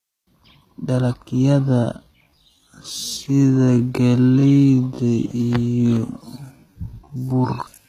Dalagyada sida galleyda iyo